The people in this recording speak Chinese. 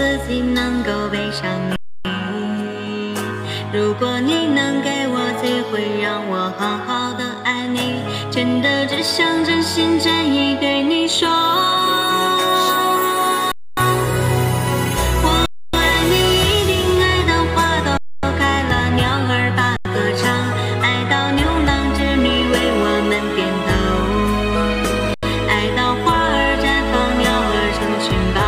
自己能够配上你。如果你能给我机会，让我好好的爱你，真的只想真心真意对你说。